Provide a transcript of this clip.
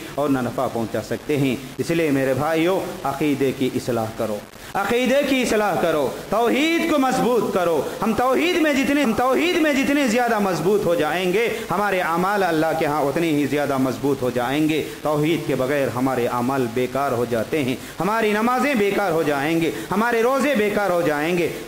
اور نہ نفع پہنچا سکتے ہیں اس لیے میرے بھائیو عقیدے کی اصلاح کرو عقیدے کی اصلاح کرو توحید کو مضبوط کرو ہم توحید میں جتنے زیادہ مضبوط ہو جائیں گے ہمارے اعمال اللہ کے ہاں اتنے ہی زیادہ مضبوط ہو جائیں گے توحید کے بغیر ہمارے اعمال بیکار ہو جاتے ہیں ہماری نمازیں بیکار ہو جائیں گے ہمارے روزے بیکار ہو جائیں گے